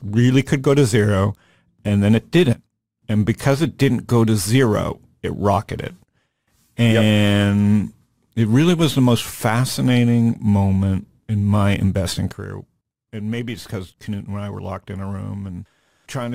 really could go to zero. And then it didn't. And because it didn't go to zero, it rocketed. And yep. it really was the most fascinating moment in my investing career and maybe it's because Knut and I were locked in a room and trying to